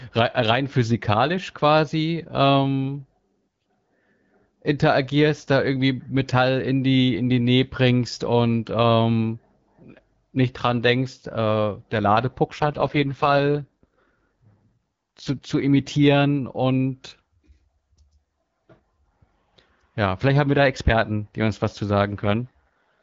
re rein physikalisch quasi ähm, interagierst, da irgendwie Metall in die in die Nähe bringst und ähm, nicht dran denkst, äh, der Ladepuck scheint auf jeden Fall zu, zu imitieren und ja, vielleicht haben wir da Experten, die uns was zu sagen können.